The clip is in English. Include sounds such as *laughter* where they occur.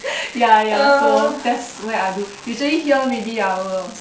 *breath* ya ya so that's where I do usually here maybe I will